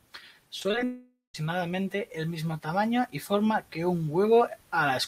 Suelen aproximadamente el mismo tamaño y forma que un huevo a la